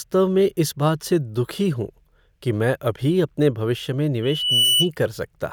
वास्तव में इस बात से दुखी हूँ कि मैं अभी अपने भविष्य में निवेश नहीं कर सकता।